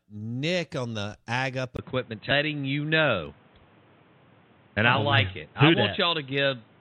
Nick on the Ag Up Equipment text letting you know, and I oh, like man. it. Who I want y'all to give